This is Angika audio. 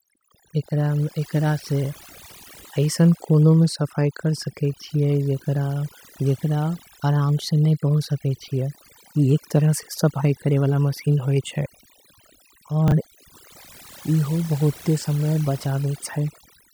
एकरा से अईसन कोनो। गंदगी साफ करे जा सके छे एक। तरह से सफाई करे वाला मशीन छे।